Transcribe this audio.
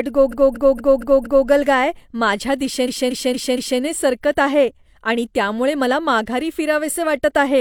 गोगलगाय माझ्या दिशेने सरकत आहे आणि त्यामुळे मला माघारी फिरावेसे वाटत आहे.